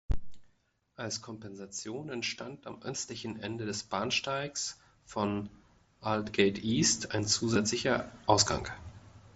Als Kompensation entstand am östlichen Ende des Bahnsteigs von Aldgate East ein zusätzlicher Ausgang.